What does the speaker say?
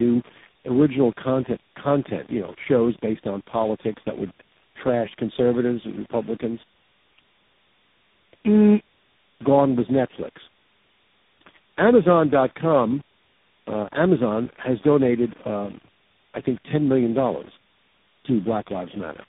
new original content content, you know, shows based on politics that would trash conservatives and Republicans. Mm, gone was Netflix. Amazon.com, uh, Amazon has donated, um, I think, $10 million to Black Lives Matter.